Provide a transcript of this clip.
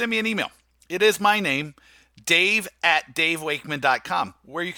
me an email. It is my name, dave at davewakeman.com, where you